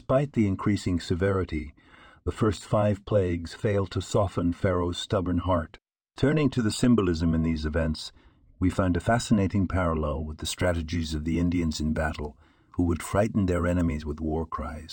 Despite the increasing severity, the first five plagues fail to soften Pharaoh's stubborn heart. Turning to the symbolism in these events, we find a fascinating parallel with the strategies of the Indians in battle, who would frighten their enemies with war cries.